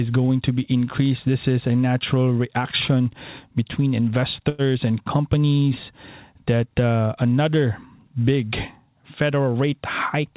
is going to be increased. This is a natural reaction between investors and companies that uh, another big federal rate hike